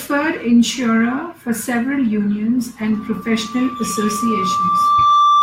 preferred insurer for several unions and professional associations.